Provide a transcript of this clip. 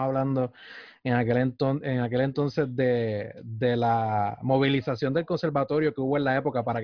hablando en aquel, en aquel entonces de, la movilización del conservatorio que hubo en la época para